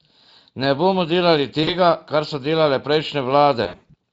Ne bomo delali tega, kar so delale prejšnje vlade.